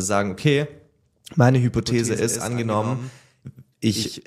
sagen, okay, meine Hypothese ist, angenommen, ich